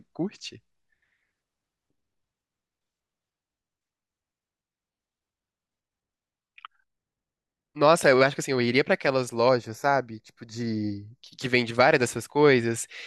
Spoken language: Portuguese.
curte? Nossa, eu acho que assim, eu iria pra aquelas lojas, sabe? Tipo de que, que vende várias dessas coisas